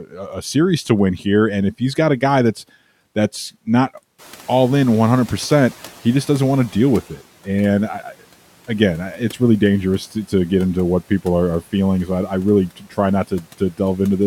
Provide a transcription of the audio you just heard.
a series to win here. And if he's got a guy that's that's not all in 100%, he just doesn't want to deal with it. And I, again, it's really dangerous to, to get into what people are, are feeling. So I, I really try not to, to delve into this,